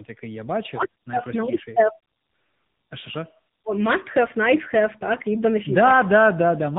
який я бачив, найпростіший. А що що? Must have, nice have, так, і benefit. Да, да, да, да.